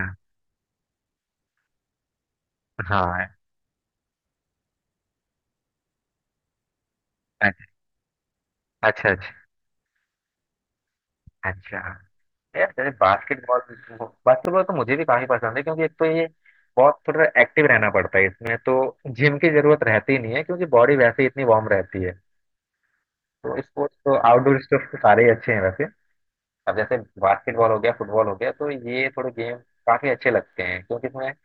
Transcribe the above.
हाँ अच्छा अच्छा अच्छा अच्छा यार जैसे बास्केटबॉल बास्केटबॉल तो मुझे भी काफी पसंद है क्योंकि एक तो ये बहुत थोड़ा एक्टिव रहना पड़ता है इसमें तो जिम की जरूरत रहती ही नहीं है क्योंकि बॉडी वैसे ही इतनी वार्म रहती है तो स्पोर्ट्स तो आउटडोर स्पोर्ट्स तो सारे ही अच्छे हैं वैसे अब जैसे बास्केटबॉल हो गया फुटबॉल हो गया तो ये थोड़े गेम काफी अच्छे लगते हैं क्योंकि इसमें